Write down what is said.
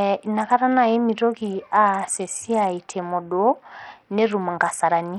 inakata nai meitoki aas esiai te modoo, netum inkasarani,